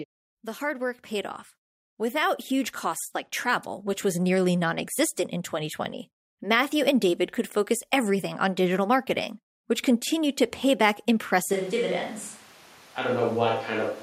The hard work paid off. Without huge costs like travel, which was nearly non existent in 2020, Matthew and David could focus everything on digital marketing, which continued to pay back impressive dividends. I don't know what kind of